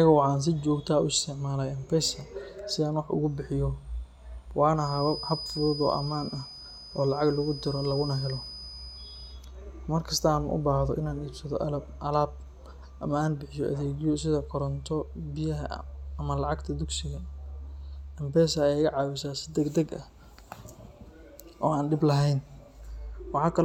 waxaan si joogto ah u isticmaalaa M-Pesa si aan wax ugu bixiyo, waana hab fudud oo ammaan ah oo lacag lagu diro laguna helo. Mar kasta oo aan u baahdo inaan iibsado alaab ama aan bixiyo adeegyo sida koronto, biyaha, ama lacagta dugsiga, M-Pesa ayaa iga caawisa si degdeg ah oo aan dhib lahayn. Waxa kale